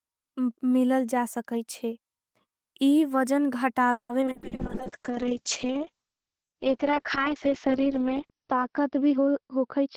मिलल जा सकईच्छे। इवजन घटावे में भी मदद करईच्छे एकरा खाय। से सरीर में ताकत भी होगाईच्छे